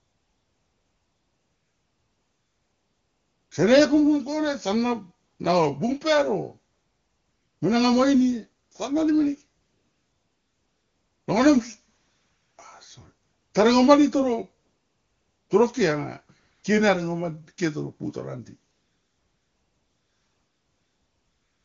Sene kung kung kone san na bung pero mene nga mo inie son nani mene ke long vanem ta ringomadi toro, toro ke anga ike na ringom ma ke toro putor andi.